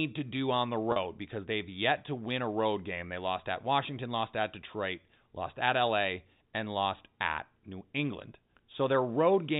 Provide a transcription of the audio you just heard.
to do on the road because they've yet to win a road game. They lost at Washington, lost at Detroit, lost at LA, and lost at New England. So their road